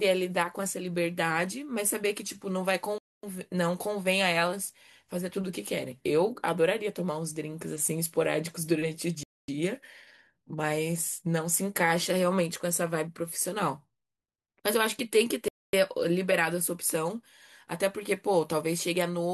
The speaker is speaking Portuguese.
a lidar com essa liberdade, mas saber que, tipo, não vai conv- não convém a elas fazer tudo o que querem. Eu adoraria tomar uns drinks, assim, esporádicos durante o dia, mas não se encaixa realmente com essa vibe profissional. Mas eu acho que tem que ter liberado essa opção. Até porque, pô, talvez chegue à